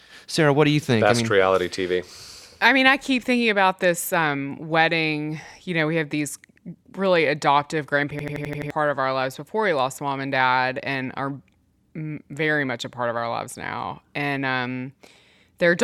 Sarah, what do you think? Best I mean, reality TV. I mean, I keep thinking about this um, wedding. You know, we have these really adoptive grandparents part of our lives before we lost mom and dad and are very much a part of our lives now. And um, their